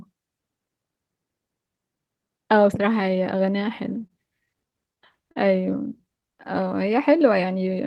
اه بصراحه هي اغانيها حلوه ايوه اه هي حلوه يعني